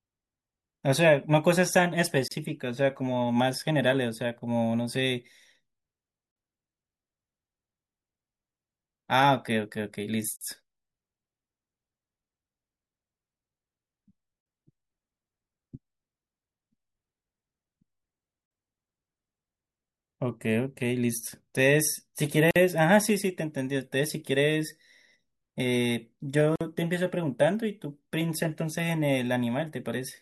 O sea, no cosas tan específicas, o sea, como más generales, o sea, como, no sé. Ah, ok, ok, ok, listo. Ok, ok, listo. Entonces, si quieres, ajá, sí, sí, te entendí. Entonces, si quieres, eh, yo te empiezo preguntando y tú piensa entonces en el animal, ¿te parece?